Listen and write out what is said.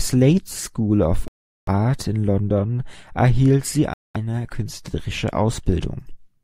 Slade School of Art in London erhielt sie eine künstlerische Ausbildung.